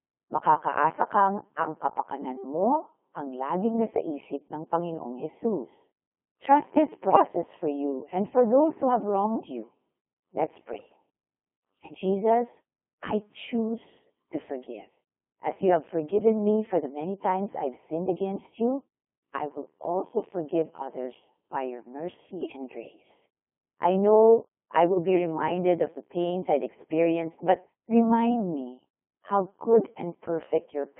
Makakaasa kang ang kapakanan mo ang laging nasa isip ng Panginoong Jesus. Trust His process for you and for those who have wronged you. Let's pray. Jesus, I choose to forgive. As you have forgiven me for the many times I've sinned against you, I will also forgive others by your mercy and grace. I know I will be reminded of the pains I'd experienced, but remind me how good and perfect your